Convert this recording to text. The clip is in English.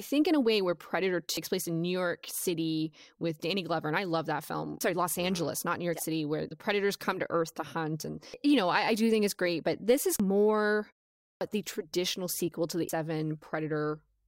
think, in a way, where Predator Two, takes place in New York City with Danny Glover, and I love that film. sorry, Los mm-hmm. Angeles, not New York yeah. City, where the predators come to Earth to hunt, and you know, I, I do think it's great. But this is more what the traditional sequel to the '87 Predator